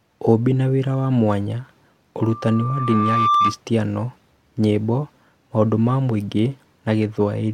Ũũmbi na Wĩra wa Mwanya, Ũrutani wa Ndini ya Gĩkristiano, Nyĩmbo, Maũndũ ma Mũingĩ na Gĩthwaĩri